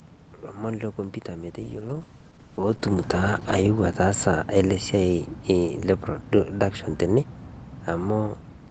ilemon le computer meteyiolo, pootum taa ayeu ataasa ele siai le production tene, amu